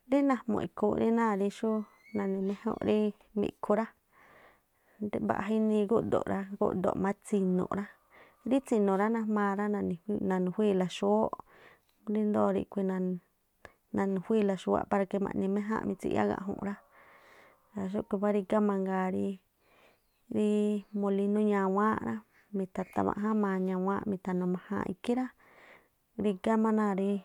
Rí najmu̱ꞌ ikhúún rí xú na̱ni̱ méjúnꞌ rí miꞌkhu̱ rá, gu̱ꞌdo̱ má tsi̱nu̱ꞌ rá, rí tsi̱nu̱ rá najmaa naniiꞌ-nanu̱juíi̱ la- xúwóꞌ ríndoo̱ ríꞌkhui̱ na̱nu̱ juíla xuwáꞌ paraque ma̱ꞌni méjánꞌ mitsiꞌyá gaꞌjun rá. Ngaa̱ xúkhu̱ má rígá mangaa ríí molinó ñaẃáánꞌ rá, mita̱tamaꞌjáán maa ñawáánꞌ mi̱tha̱nu̱ majaanꞌ ikhí rá, rigá má náa̱